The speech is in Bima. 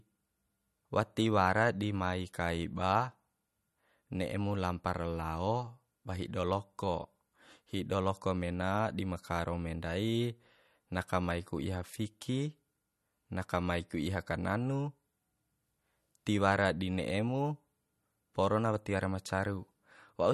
wati wara di mai kai ba ne'e mu lampa ro lao ba hido loko hido loko mena di ma ka rome ndai na kamai ku iha fiki na kamai ku iha kananu tieara di ne'e mu poro na wati ara ma caru